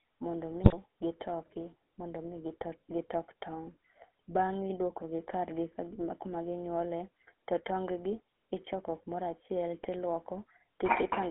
mondo mi gitoki, mondo mi gito gitok tong'. Beng'e idwokogi kargi kuma ginyuole, to tong gi ichoko kumorachiel tilwoko, tipange